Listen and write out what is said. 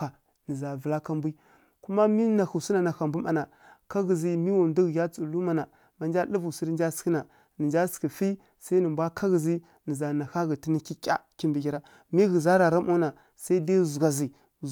ha nǝza vǝla ká mbwi kuma mi nhǝi swi na nha mbu mma na ká ghǝzǝ mi wa ndughǝi ghya tsǝrǝ luma mma na ma nja lǝrǝvǝ swi rǝ nja sǝghǝ na, nǝ nja sǝghǝ fǝ sai nǝ mbwa ká ghǝzǝ nǝ za naha ghǝtǝn kyikya kimbǝ hyara mi ghǝza rara maw na sai dai zugha zǝ